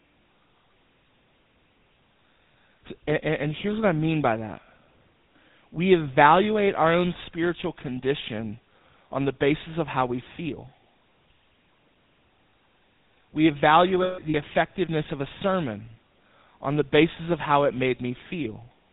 And, and here's what I mean by that we evaluate our own spiritual condition on the basis of how we feel. We evaluate the effectiveness of a sermon on the basis of how it made me feel.